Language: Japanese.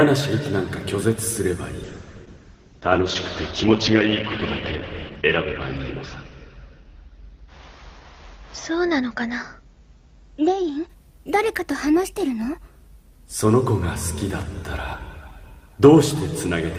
な刺激なんか拒絶すればいい楽しくて気持ちがいいことだけ選べばいいのさそうなのかなレイン誰かと話してるのその子が好きだったらどうしてつなげて